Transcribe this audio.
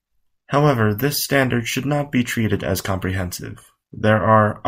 However this standard should not be treated as comprehensive, there are